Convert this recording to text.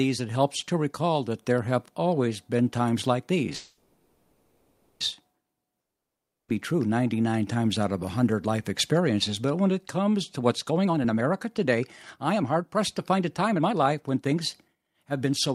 these, it helps to recall that there have always been times like these. be true 99 times out of 100 life experiences, but when it comes to what's going on in America today, I am hard pressed to find a time in my life when things have been so